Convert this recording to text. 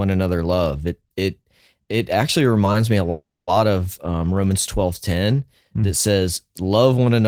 one another love. It it it actually reminds me a lot of um, Romans 12 10 mm-hmm. that says, Love one